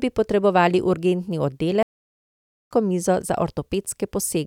bi potrebovali urgentni oddelek, mizo za ortopedske posege.